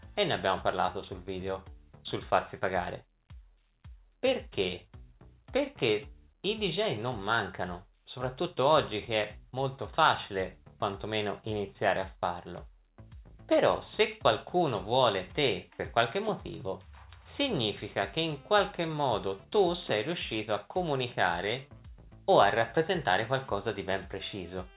e ne abbiamo parlato sul video sul farsi pagare. Perché? Perché i DJ non mancano, soprattutto oggi che è molto facile quantomeno iniziare a farlo. Però se qualcuno vuole te per qualche motivo, significa che in qualche modo tu sei riuscito a comunicare o a rappresentare qualcosa di ben preciso,